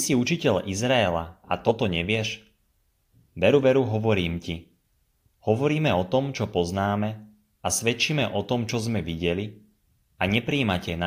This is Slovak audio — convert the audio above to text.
si učiteľ Izraela a toto nevieš? Veru, veru, hovorím ti. Hovoríme o tom, čo poznáme a svedčíme o tom, čo sme videli a nepríjmate